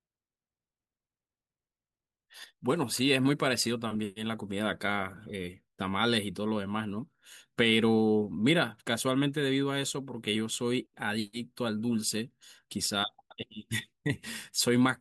Bueno, sí, es muy parecido también la comida de acá, eh, tamales y todo lo demás, ¿no? Pero mira, casualmente debido a eso, porque yo soy adicto al dulce, quizá eh, soy más